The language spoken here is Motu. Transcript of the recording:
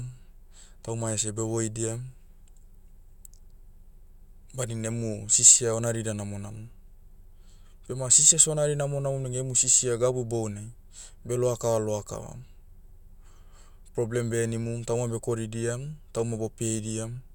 tauma ese behoidiam, badina emu sisia o naridia namonamo. Bema sisia sonari namonamom nega emu sisia gabu bounai, beloa kava loa kavam. Problem behenimum tauma bekoridiam, tauma bopeidiam,